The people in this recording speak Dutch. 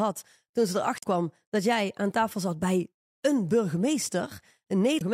had toen ze erachter kwam dat jij aan tafel zat bij een burgemeester. Een Nederlandse burgemeester